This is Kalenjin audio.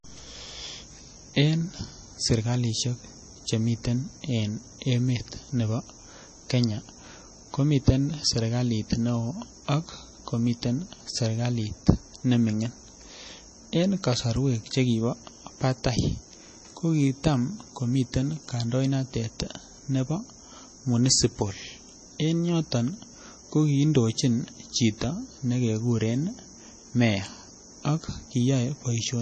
En serkalisiek Che miten en emetab Kenya komiten serkalit neo ak komi serkalit nemingin en kasarwek Che kibo batai ko kitam komiten kandoinatet nebo municipal en yoton ko indochin chito ne kekuren mayor ak kiyae boisionik